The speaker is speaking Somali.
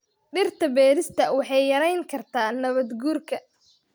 Dhirta beerista waxay yarayn kartaa nabaad guurka.